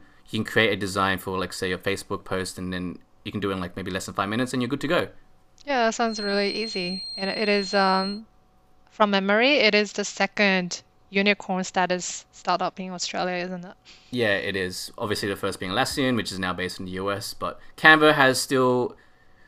you can create a design for like say your Facebook post, and then you can do it in like maybe less than five minutes, and you're good to go. Yeah, that sounds really easy, and it is um, from memory, it is the second unicorn status startup in Australia, isn't it? Yeah, it is. Obviously, the first being Atlassian, which is now based in the US, but Canva has still